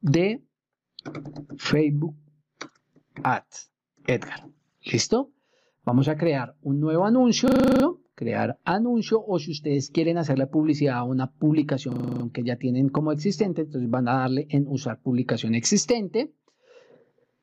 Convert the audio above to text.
de Facebook Ads. Edgar. ¿Listo? Vamos a crear un nuevo anuncio, crear anuncio o si ustedes quieren hacer la publicidad a una publicación que ya tienen como existente, entonces van a darle en usar publicación existente.